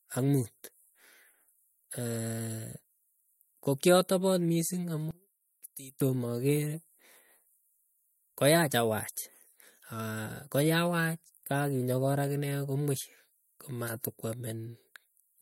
ak muut, ko kiatapot missiing amuu kitomakere kayach awaach kaa kinyokor akinee komwei komatikwam